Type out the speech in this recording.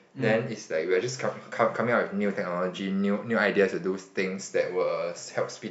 then is like we're just com~ coming up with new technology new new ideas to do things that will help speed